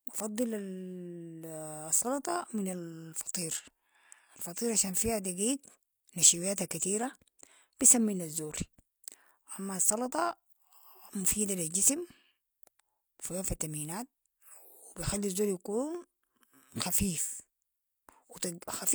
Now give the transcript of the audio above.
بفضل السلطة من الفطير، الفطير عشان فيها دقيق، نشوياتها كتيرة، بسمن الزول، اما السلطة، مفيدة للجسم، فيها فتمينات و بخلي الزول يكون خفيف- خفيفة